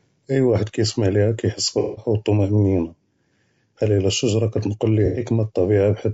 אי ואחד כיסמע לה כאיחס ואלطمאאנין, אלי הא שג’רה کتנקלי חכמה אלטביעה בבחד